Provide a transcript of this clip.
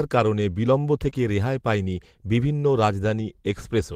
কারণে বিলম্ব থেকে রেহাই পায়নি বিভিন্ন রাজধানী এক্সপ্রেসও